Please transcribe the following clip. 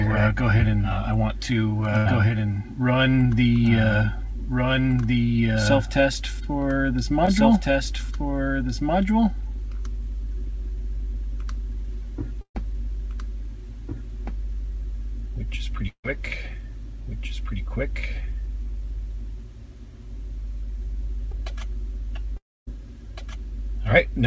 there. Uh, I want to uh, go ahead and uh, run the uh, self-test for this module. quick. All right, no